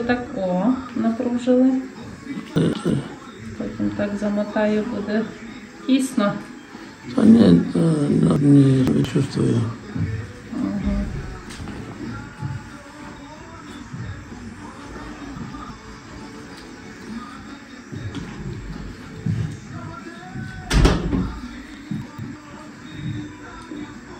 так о, напружили. Е. Потім так замотаю, буде тісно. Да нет, навіть не чувствую.